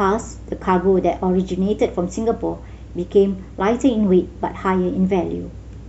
passed the cargo that originated from Singapore became lighting in weight but higher in value